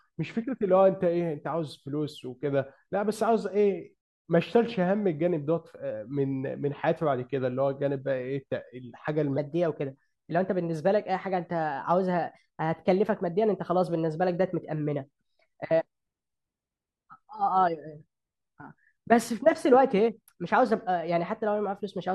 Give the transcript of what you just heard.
مش فكره اللي هو انت ايه انت عاوز فلوس وكده لا بس عاوز ايه ما اشتلش هم الجانب دوت آه، من من حياتي بعد كده اللي هو الجانب بقى ايه الت- الحاجه الماديه وكده لو انت بالنسبه لك اي حاجه انت عاوزها هتكلفك ماديا انت خلاص بالنسبه لك ده متامنه اه اه آه. بس في نفس الوقت ايه مش عاوز ابقى يعني حتى لو انا معايا فلوس مش